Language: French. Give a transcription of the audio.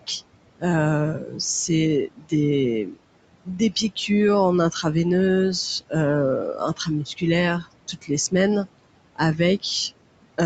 Euh, c'est des des piqûres en intraveineuse, euh, intramusculaire, toutes les semaines, avec